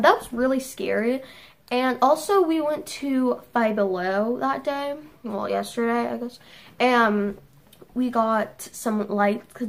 that was really scary. And also we went to Five Below that day, well, yesterday, I guess. And we got some lights because